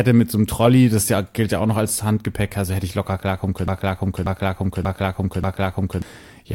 hätte mit so einem Trolley, das ja, gilt ja auch noch als Handgepäck, also hätte ich locker klarkommen können.